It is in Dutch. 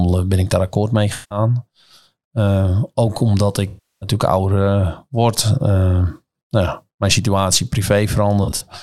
ben ik daar akkoord mee gegaan. ook omdat ik natuurlijk ouder word. nou ja, mijn situatie privé verandert.